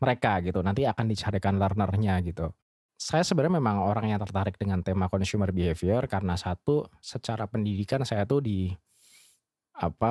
mereka gitu nanti akan dicarikan learnernya gitu saya sebenarnya memang orang yang tertarik dengan tema consumer behavior karena satu secara pendidikan saya tuh di apa